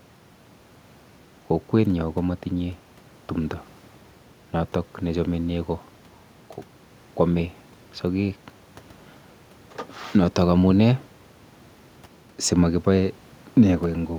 kokwenyo ko makitinye tumdo notok nechome nego kwome sogek, notok amune simakiboe nego eng